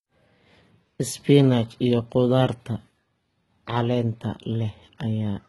Spinach iyo khudaarta caleenta leh ayaa